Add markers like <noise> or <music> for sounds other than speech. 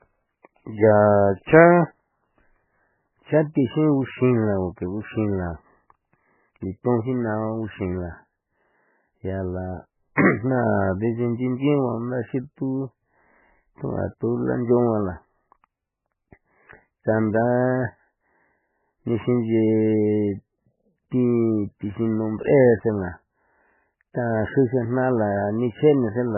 ya cha cha thixin uxila ke guxin la ndithon jina uxila ya la <noise> naa de nchinchi nchingua na xithu thua thula nchuala thanda nixin nche thi thijii nombre sela tha xruisi jna la nii che na se la